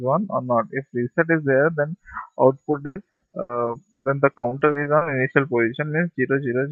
1 or not if reset is there then output is uh, then the counter is on initial position means 0 0